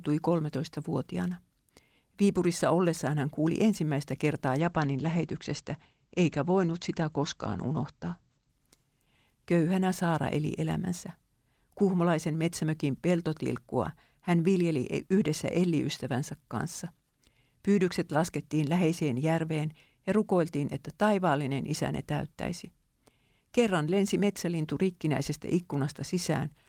13-vuotiaana. Viipurissa ollessaan hän kuuli ensimmäistä kertaa Japanin lähetyksestä, eikä voinut sitä koskaan unohtaa. Köyhänä Saara eli elämänsä. Kuhmolaisen metsämökin peltotilkkua hän viljeli yhdessä elliystävänsä kanssa. Pyydykset laskettiin läheiseen järveen ja rukoiltiin, että taivaallinen isäne täyttäisi – Kerran lensi metsälintu rikkinäisestä ikkunasta sisään,